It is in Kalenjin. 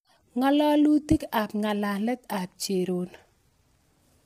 Ngalalutik ab ngalalet ab Cherono